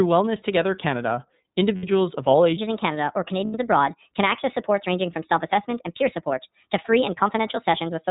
Wellness Together Canada, individuals of all ages in Canada or Canadians abroad can access supports ranging from self assessment and peer support to free and confidential sessions with